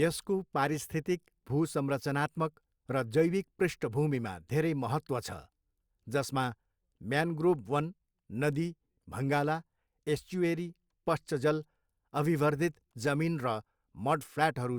यसको पारिस्थितिक, भूसंरचनात्मक, र जैविक पृष्ठभूमिमा धेरै महत्व छ जसमा म्यानग्रोभ वन, नदी, भङ्गाला, एस्चुएरी, पश्च जल, अभिवर्धित जमिन र मडफ्ल्याटहरू